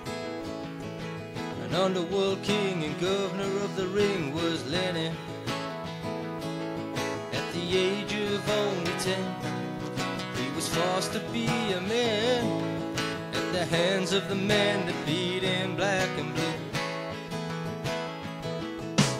An underworld king and governor of the ring was Lenny. At the age of only ten, he was forced to be a man at the hands of the man that beat him black and blue.